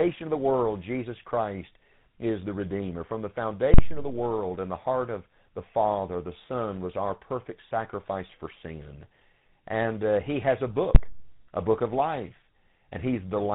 of the world, Jesus Christ is the Redeemer. From the foundation of the world and the heart of the Father, the Son was our perfect sacrifice for sin. And uh, He has a book, a book of life, and He's the